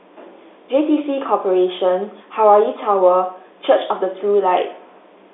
J T C Corporation Hawaii Tower Church of the True Light